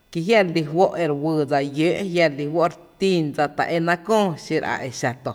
kí jia’ re lí fó’ e re wyy dsa llóó’, jia’ re lí fó’ re tín dsa ta e náá’ köö xiro a exa to